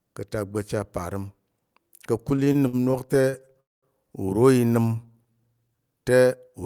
ka̱ te agba̱chi aparəm. Ka̱kul i nəm inok te